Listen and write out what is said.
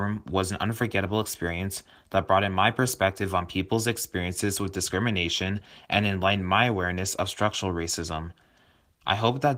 was an unforgettable experience that brought in my perspective on people's experiences with discrimination and enlightened my awareness of structural racism. I hope that